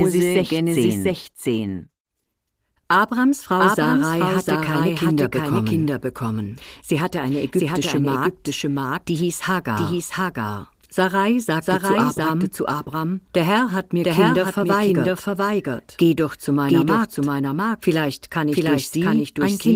Mose Genesis 16 Abrams Frau Sarai hatte keine Kinder bekommen. Sie hatte eine ägyptische Magd, die hieß Hagar. Sarai sagte zu Abram: Der Herr hat mir Kinder verweigert. Geh doch zu meiner Magd, vielleicht kann ich durch